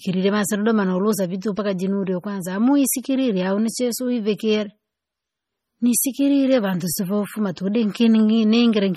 mana sinodoma nurusa vitu paka jinuryo kwanza amuisikilile aunichesu ivikira. Nisikilile vantu sivofuma tukudinkiningi ningire